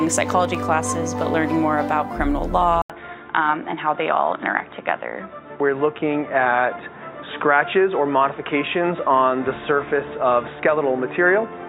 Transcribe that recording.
psychology classes, but learning more about criminal law um, and how they all interact together. We're looking at scratches or modifications on the surface of skeletal material.